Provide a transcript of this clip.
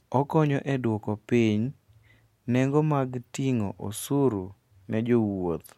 Okonyo e duoko piny nengo mag ting'o osuru ne jowuoth.